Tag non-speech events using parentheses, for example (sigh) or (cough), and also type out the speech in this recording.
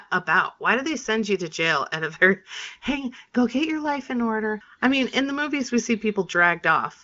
about? Why do they send you to jail at a very? (laughs) Hey, go get your life in order. I mean, in the movies we see people dragged off